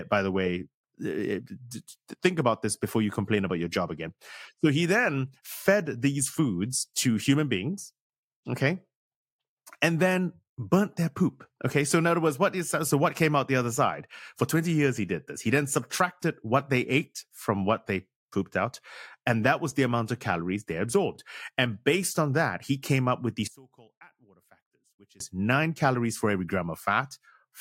by the way, uh, think about this before you complain about your job again. So he then fed these foods to human beings, okay, and then burnt their poop. Okay, so in other words, what is so what came out the other side? For twenty years, he did this. He then subtracted what they ate from what they pooped out. And that was the amount of calories they absorbed. And based on that, he came up with the so called Atwater factors, which is nine calories for every gram of fat,